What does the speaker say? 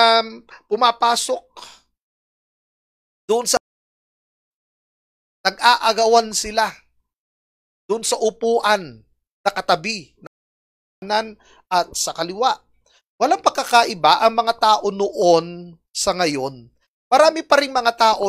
um, pumapasok doon sa nag-aagawan sila doon sa upuan na katabi ng kanan at sa kaliwa. Walang pagkakaiba ang mga tao noon sa ngayon. Marami pa rin mga tao